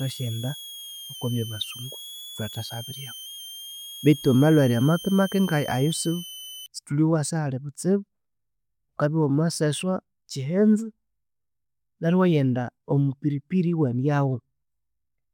ithuthasyaghenda okwa byabasungu ithwathasya biryaku. Bethu amalhwere amakimaki ngayo ayosi sithulyowa sihalhi obutsibu, wukabya iwa maseswa kyihinzi neryo iwayenda omupiripiri iwa ryawu